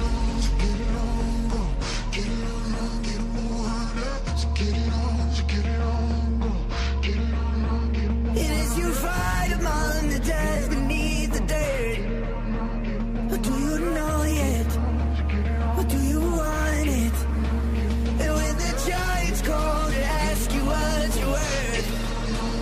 dies beneath the dirt. Or do you know yet? Or do you want it? And when the giants call to ask you what you worth,